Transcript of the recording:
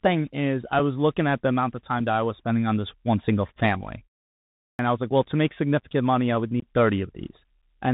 thing is I was looking at the amount of time that I was spending on this one single family. then I was like, well, to make significant money, I would need 30 of these. And